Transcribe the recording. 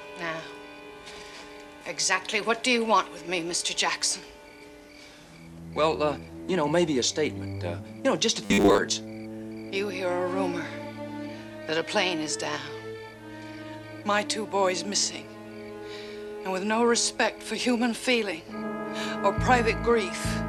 Now, Exactly what do you want with me, Mr. Jackson? Well, uh, you know, maybe a statement. Uh, you know, just a few words. You hear a rumor that a plane is down. My two boys missing. And with no respect for human feeling or private grief,